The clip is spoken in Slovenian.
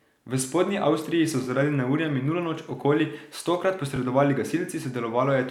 V Spodnji Avstriji so zaradi neurja minulo noč okoli stokrat posredovali gasilci, sodelovalo je